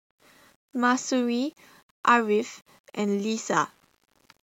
Mahsuri Ariff and Lisa